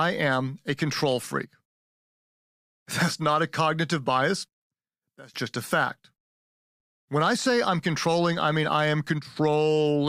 I am a control freak. That's not a cognitive bias, that's just a fact. When I say I'm controlling, I mean I am controlling.